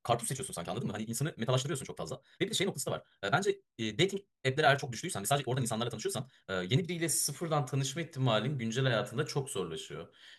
karpuz seçiyorsun sanki anladın mı? Hani insanı metalaştırıyorsun çok fazla. Ve bir de şey noktası da var. Ee, Bence e, dating app'lere eğer çok düştüysen ve sadece oradan insanlarla tanışıyorsan e, yeni biriyle sıfırdan tanışma ihtimalin güncel hayatında çok zorlaşıyor.